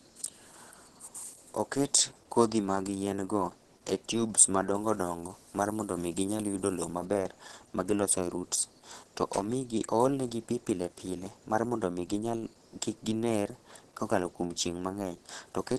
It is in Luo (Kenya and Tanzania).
Oket kodhi mag yiengo e tubes madongo dongo mar mondomi ginyal yudo loo maber magilosoe roots, to omigi oolnegi pii pile pile mar mondomii ginyal, kikginer kokalo kwom chieng' mang'eny to